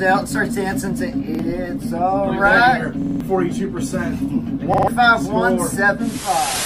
out and starts dancing to It's Alright. 42%. 15175.